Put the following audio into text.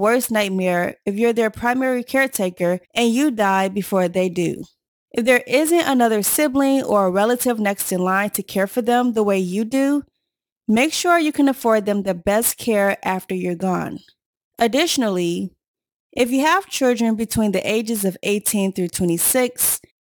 worst nightmare if you're their primary caretaker and you die before they do. If there isn't another sibling or a relative next in line to care for them the way you do, Make sure you can afford them the best care after you're gone. Additionally, if you have children between the ages of 18 through 26,